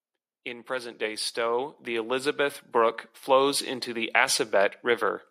In present-day Stow, the Elizabeth Brook flows into the Assabet River.